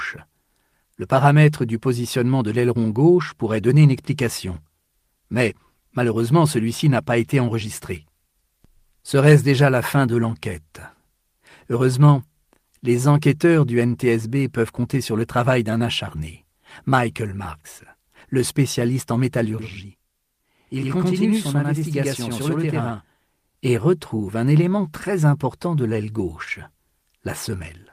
Le paramètre du positionnement de l'aileron gauche pourrait donner une explication. Mais, malheureusement, celui-ci n'a pas été enregistré. Serait-ce déjà la fin de l'enquête Heureusement, les enquêteurs du NTSB peuvent compter sur le travail d'un acharné, Michael Marx, le spécialiste en métallurgie, il continue son investigation sur le terrain et retrouve un élément très important de l'aile gauche, la semelle.